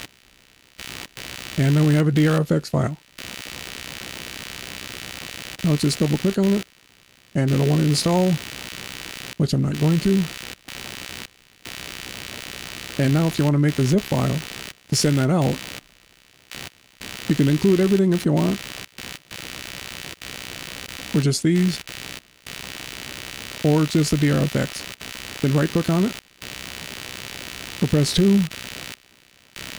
and now we have a DRFX file. I'll just double click on it and it'll want to install, which I'm not going to. And now if you want to make a zip file to send that out, you can include everything if you want, or just these, or just the DRFX. Then right click on it, compress to,